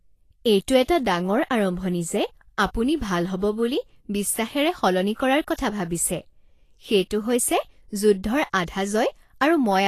এইটো এটা ডাঙৰ আৰম্ভণি যে আপুনি ভাল হ'ব বুলি বিশ্বাসেৰে সলনি কৰাৰ কথা ভাবিছে। সেইটো হৈছে যুদ্ধৰ আধা জয় আৰু মই